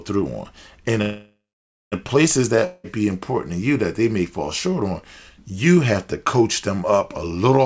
through on. And the places that might be important to you that they may fall short on, you have to coach them up a little